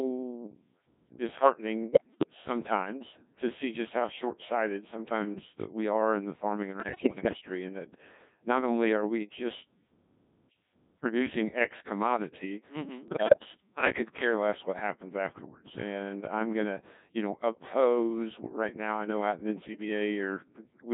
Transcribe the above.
so disheartening sometimes to see just how short-sighted sometimes that we are in the farming and ranching industry, and that not only are we just producing X commodity, mm-hmm. but I could care less what happens afterwards. And I'm going to, you know, oppose right now. I know out in NCBA or a week